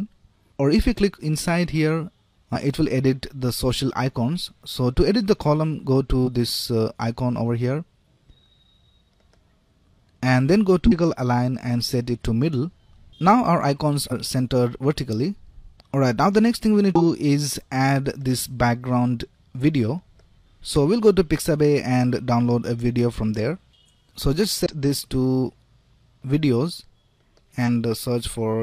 or if you click inside here it will edit the social icons so to edit the column go to this uh, icon over here and then go to vertical align and set it to middle now our icons centered vertically alright now the next thing we need do is add this background video so we'll go to Pixabay and download a video from there so just this to videos and uh, search for